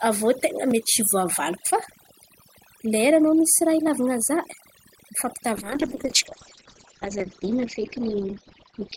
Aviô ten̈a mety tsy voavaliko fa lera anao misy raha ilàvan̈a za, fampitavandra baka atsika. Aza adin̈a fekiny